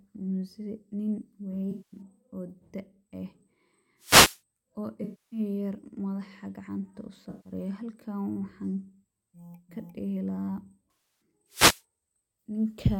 nin wayn oo daa eeh oo yaryar madaxa gacanta usareyo. Halkan waxa kadihi lahaa ninkaa